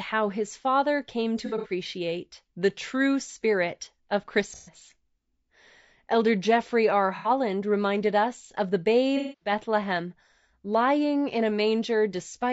how his father came to appreciate the true spirit of Christmas. Elder Jeffrey R. Holland reminded us of the babe Bethlehem, lying in a manger despite